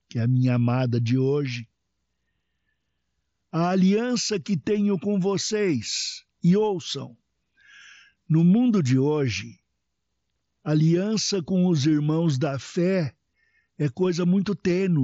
que é a minha amada de hoje, a aliança que tenho com vocês, e ouçam. No mundo de hoje, aliança com os irmãos da fé é coisa muito tênue,